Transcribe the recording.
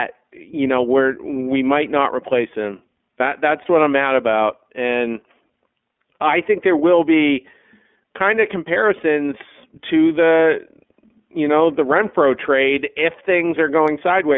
you know we're we might not replace him. That that's what I'm mad about, and I think there will be kind of comparisons to the you know the Renfroe trade if things are going sideways